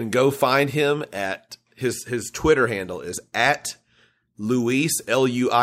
go find him at his his Twitter handle is at Luis L U I